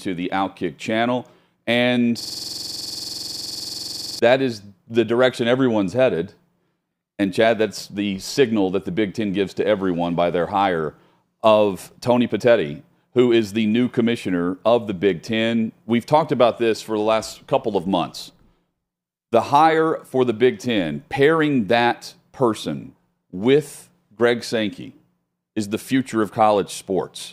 to the Outkick channel and That is the direction everyone's headed. And Chad, that's the signal that the Big Ten gives to everyone by their hire of Tony Petitti who is the new commissioner of the Big Ten. We've talked about this for the last couple of months. The hire for the Big Ten, pairing that person with Greg Sankey, is the future of college sports.